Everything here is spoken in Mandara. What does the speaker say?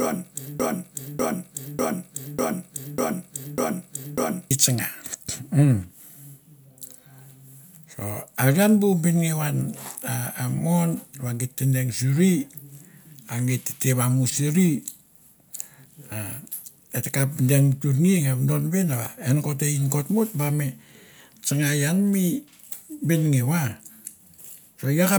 tsanga. So are an bu benengeu an a a mon va geit te deng suri a geit tete vamusuri, ah eta kap deng vuturingi nge vodon ven va e nokot e i nokot mo ta ba me tsanga ian mi bengeu ah, so e i akap